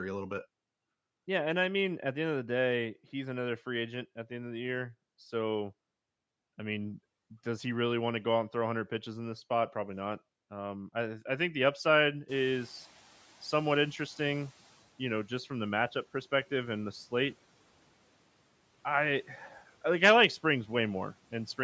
a little bit. Yeah, and I mean, at the end of the day, he's another free agent at the end of the year. So, I mean, does he really want to go out and throw 100 pitches in this spot? Probably not. Um, I, I think the upside is somewhat interesting you know, just from the matchup perspective and the slate, I like I like Springs way more, and Springs